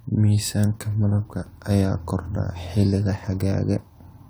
Miisaanka malabka ayaa kordha xilliga xagaaga.